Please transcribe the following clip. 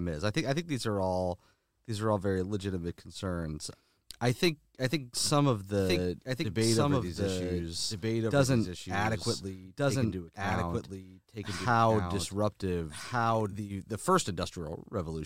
is. I think I think these are all these are all very legitimate concerns. I think I think some of the debate over these issues doesn't adequately take into account how disruptive the the first industrial revolution